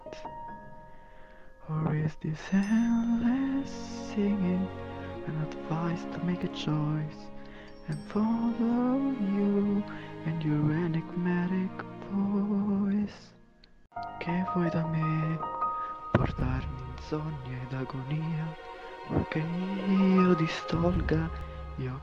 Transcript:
Or is this endless singing An advice to make a choice And follow you And your enigmatic voice Che vuoi da me Portarmi in sogni ed agonia che io distolga gli